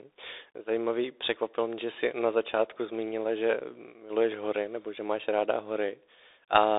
Zajímavý, překvapil mě, že jsi na začátku zmínila, že miluješ hory nebo že máš ráda hory. A,